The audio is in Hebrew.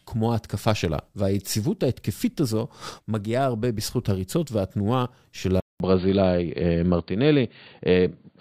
כמו ההתקפה שלה. והיציבות ההתקפית הזו מגיעה הרבה בזכות הריצות והתנועה של הברזילאי אה, מרטינלי. אה,